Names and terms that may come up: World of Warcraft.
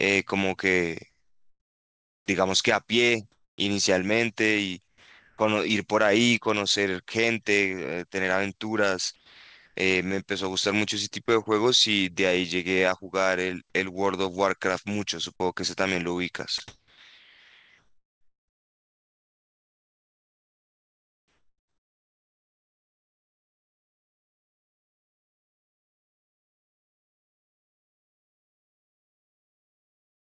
eh, como que digamos que a pie inicialmente y cono- ir por ahí, conocer gente, eh, tener aventuras eh, me empezó a gustar mucho ese tipo de juegos y de ahí llegué a jugar el, el World of Warcraft mucho. Supongo que ese también lo ubicas.